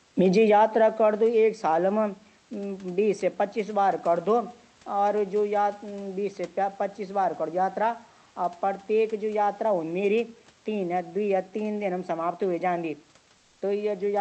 मी जू यात्रा करदू। एक साल मा बीस से पच्चीस । जू प्रत्येक यात्रा हूदी मेरी दिवई या तीन दिन ता पूरी ह्वे जांदी।